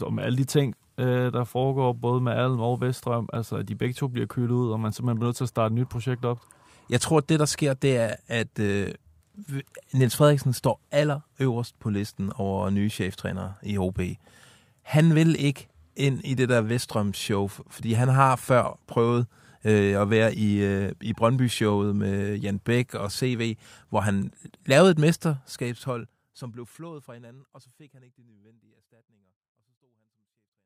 og med alle de ting, øh, der foregår, både med Alm og Vestrøm, altså at de begge to bliver kølet ud, og man simpelthen bliver nødt til at starte et nyt projekt op? Jeg tror, at det, der sker, det er, at øh, Niels Frederiksen står øverst på listen over nye cheftrænere i OB. Han vil ikke ind i det der vestrøm show fordi han har før prøvet øh, at være i, øh, i Brøndby-showet med Jan Bæk og CV, hvor han lavede et mesterskabshold, som blev flået fra hinanden, og så fik han ikke de nødvendige erstatninger, og så stod han som cheftræner